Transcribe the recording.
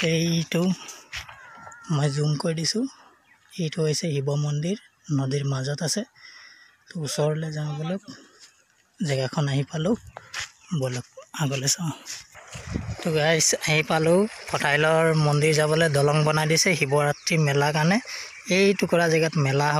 এইটো মই জুম কৰি দিছোঁ এইটো হৈছে শিৱ মন্দিৰ নদীৰ মাজত আছে তো ওচৰলৈ যাওঁ ব'লক জেগাখন আহি পালোঁ ব'লক আগলৈ চাওঁ তো গাইছ আহি পালোঁ ফটাইলৰ মন্দিৰ যাবলৈ দলং বনাই দিছে শিৱৰাত্ৰি মেলাৰ কাৰণে এই টুকুৰা জেগাত মেলা